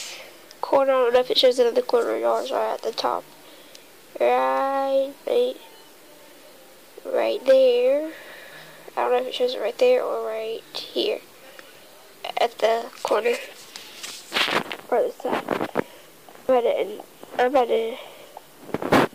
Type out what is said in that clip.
corner. I don't know if it shows another corner. Yours are at the top. Right, right, right there. I don't know if it shows it right there or right here at the corner or the side. I'm about to, I'm about to